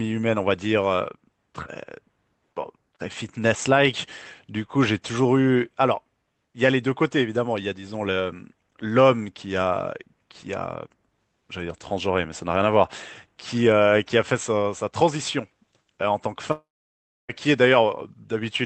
humaine, on va dire, euh, très. bon, très fitness-like. Du coup, j'ai toujours eu. Alors, il y a les deux côtés, évidemment. Il y a, disons, le- l'homme qui a, qui a, j'allais dire transgenré, mais ça n'a rien à voir, qui, euh, qui a fait sa, sa transition. euh, En tant que qui est d'ailleurs d'habitude